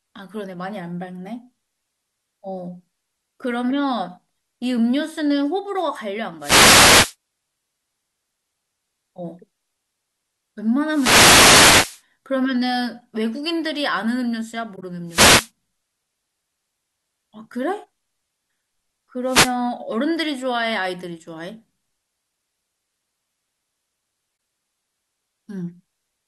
아, 그러네. 많이 안 밝네. 어. 그러면 이 음료수는 호불호가 갈려, 안 갈려? 어. 웬만하면 좋아해? 그러면은 외국인들이 아는 음료수야? 모르는 음료수야? 아, 그래? 그러면 어른들이 좋아해? 아이들이 좋아해? 응.